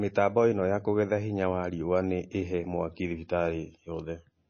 Mĩtambo ĩno ya kũgetha hinya wa riũa nĩ ĩhe mwaki thibitarĩ yothe